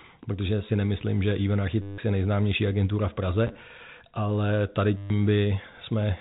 protože si nemyslím, že Event Architects je nejznámější agentura v Praze, ale tady tím by jsme